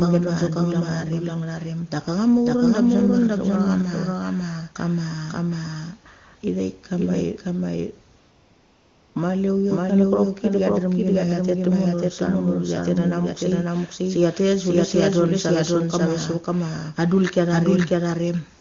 kia don sevet kama dul ang tha rem. Daka chama uren abes mamer ura chama kama ithaik. Ma nikopki de chia drem chima chia tet temono sathemuk chia de chia tet nanamuk sei chia tet se chule se chia don sei seve kama dulki atharem.